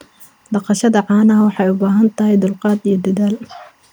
Dhaqashada caanaha waxay u baahan tahay dulqaad iyo dadaal.